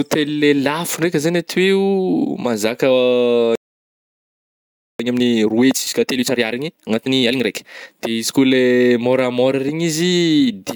hôtely le lafo ndraika zany ato io mazaka agny amin'ny roa hetsy ziska telo hetsy ariary agny agnatin'ny aligna raika, de izy kô le môramôra regny izy